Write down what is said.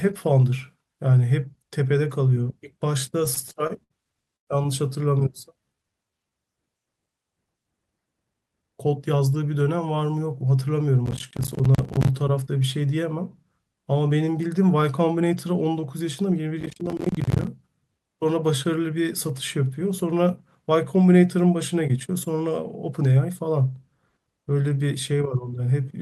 hep founder yani hep tepede kalıyor. İlk başta Stripe yanlış hatırlamıyorsam kod yazdığı bir dönem var mı yok mu hatırlamıyorum açıkçası. Ona onu tarafta bir şey diyemem. Ama benim bildiğim Y Combinator'a 19 yaşında mı 21 yaşında mı ne giriyor. Sonra başarılı bir satış yapıyor. Sonra Y Combinator'ın başına geçiyor. Sonra OpenAI falan. Böyle bir şey var onda. Hep